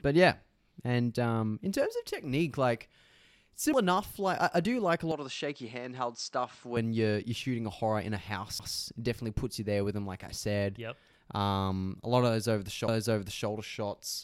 But yeah, and um, in terms of technique, like simple enough. Like I, I, do like a lot of the shaky handheld stuff when you're you're shooting a horror in a house. It definitely puts you there with them, like I said. Yep. Um, a lot of those over the shoulder shots.